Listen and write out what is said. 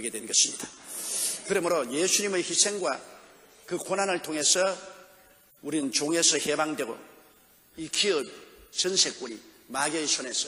되게 된 것입니다. 그러므로 예수님의 희생과 그 고난을 통해서 우리는 종에서 해방되고 이 기업 전세권이 마귀의 손에서